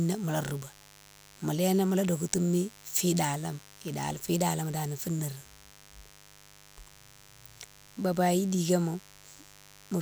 gninan mola roubé, mo léni mola dokétimi fi daléma, dale, fi dalema dane fou nérine. Babou dikema mo